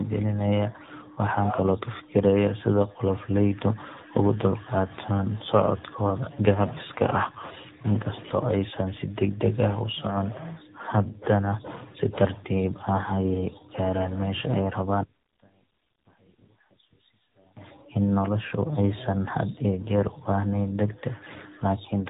gelinaya. Waxaan kale oo ka fikirayaa sida qolofoleydu ugu dulqaataan socodkooda gaabiska ah. Inkastoo aysan si degdeg ah u socon, haddana si tartiib ah ayay u gaaraan meesha ay rabaan. Tani waxay igu xasuusisaa in noloshu aysan had iyo jeer u baahnayn deg-deg, laakiin